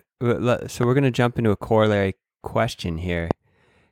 Uh, so we're going to jump into a corollary question here,